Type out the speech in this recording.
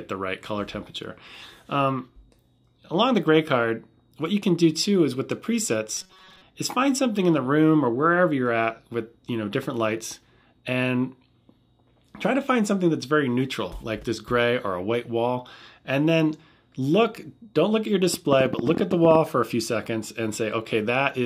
the right color temperature. Um, along the gray card, what you can do too is with the presets, is find something in the room or wherever you're at with you know different lights and try to find something that's very neutral like this gray or a white wall and then look don't look at your display but look at the wall for a few seconds and say okay that